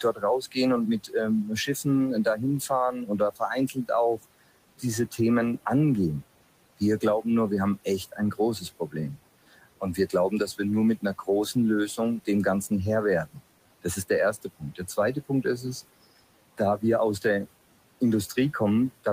dort rausgehen und mit ähm, Schiffen dahin fahren oder vereinzelt auch diese Themen angehen. Wir glauben nur, wir haben echt ein großes Problem. Und wir glauben, dass wir nur mit einer großen Lösung dem Ganzen Herr werden. Das ist der erste Punkt. Der zweite Punkt ist es, da wir aus der Industrie kommen, da